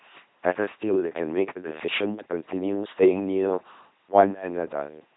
better still they can make a decision to continue staying near one another